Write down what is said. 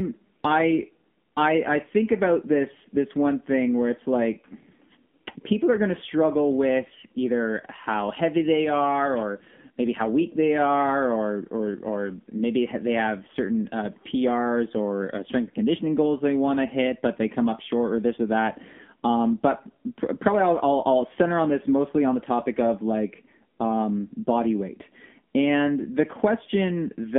I I I think about this this one thing where it's like people are going to struggle with either how heavy they are or maybe how weak they are or or or maybe they have certain uh, PRs or uh, strength conditioning goals they want to hit but they come up short or this or that um, but pr- probably I'll, I'll, I'll, center on this mostly on the topic of like um, body weight and the question